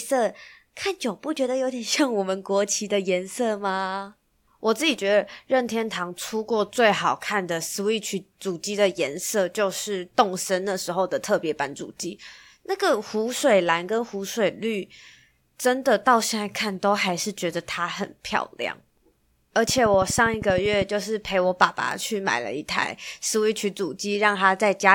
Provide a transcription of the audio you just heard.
色，看久不觉得有点像我们国旗的颜色吗？我自己觉得，任天堂出过最好看的 Switch 主机的颜色，就是动森那时候的特别版主机，那个湖水蓝跟湖水绿。真的到现在看都还是觉得它很漂亮，而且我上一个月就是陪我爸爸去买了一台 Switch 主机，让他在家